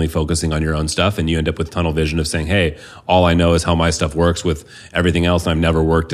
focusing on your own stuff, and you end up with tunnel vision of saying, hey, all I know is how my stuff works with everything else, and I've never worked